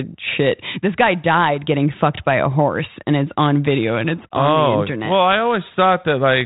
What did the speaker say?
shit. This guy died getting fucked by a horse, and it's on video and it's on oh, the internet. Well, I always thought that like